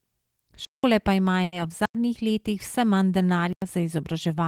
Šole pa imajo v zadnjih letih vse manj denarja za izobraževanje